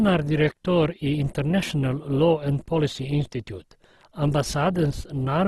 Han er direktør i "International law and policy institute", ambassadens